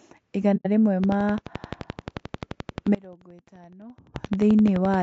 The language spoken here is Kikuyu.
igana rĩmwe ma mĩrongo ĩtano thĩiniĩ wa